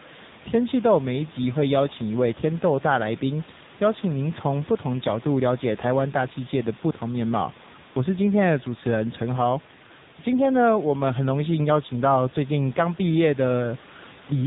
天气豆》每一集会邀请一位天豆大来宾，邀请您从不同角度了解台湾大气界的不同面貌。我是今天的主持人陈豪。今天呢，我们很荣幸邀请到最近刚毕业的李